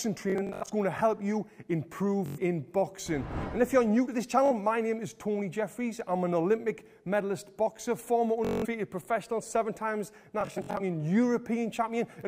training that's going to help you improve in boxing. And if you're new to this channel, my name is Tony Jeffries. I'm an Olympic medalist boxer, former undefeated professional, seven times national champion, European champion.